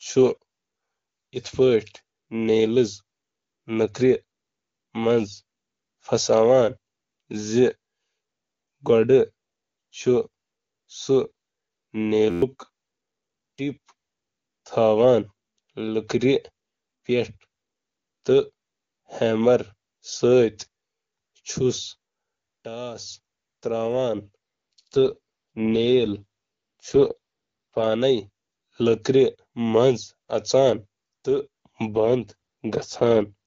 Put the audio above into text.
لکڑٕ منٛز چلاوان: